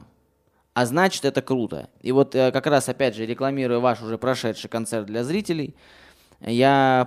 а значит это круто. И вот э, как раз, опять же, рекламируя ваш уже прошедший концерт для зрителей, я